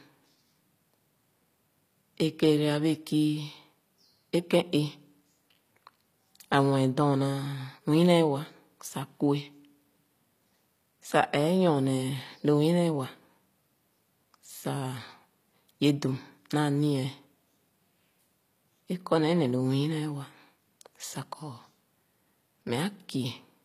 é kere abēē kii é ké éé, ā mue dɔɔna nwii-nweewa sah ku’e, sah ee nyorne lō nwii-neewa, sah ye dum naa nia’e, é kɔ nee neh lo nwii-neewa kɔ meh akii.